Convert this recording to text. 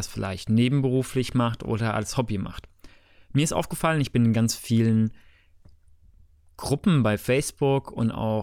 vielleicht nebenberuflich macht oder als Hobby macht. Mir ist aufgefallen, ich bin in ganz vielen Gruppen bei Facebook und auch